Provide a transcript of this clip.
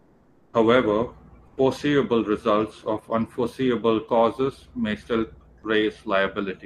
However, foreseeable results of unforeseeable causes may still raise liability.